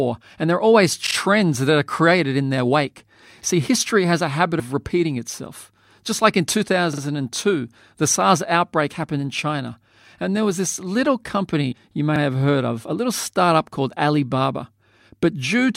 and there are always trends that are created in their wake. See, history has a habit of repeating itself. Just like in 2002, the SARS outbreak happened in China. And there was this little company you may have heard of, a little startup called Alibaba. But due